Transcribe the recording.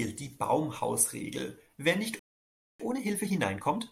gilt die Baumhausregel: Wer nicht ohne Hilfe hineinkommt,